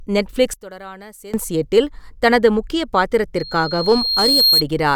Netflix தொடரான Sense எட்டில் தனது முக்கிய பாத்திரத்திற்காகவும் அறியப்படுகிறார்.